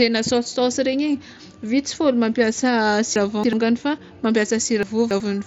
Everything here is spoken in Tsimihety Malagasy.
na saosisaosy regny igny vitsy fô olo mampiasa sira vôngany fa mampiasa sira vovony